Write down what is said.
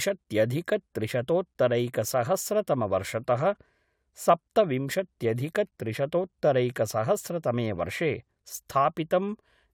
षड्विंशत्यधिकत्रिशतोत्तरैकसहस्रतमवर्षतः सप्तविंशत्यधिकत्रिशतोत्तरैकसहस्रतमे वर्षे स्थापितं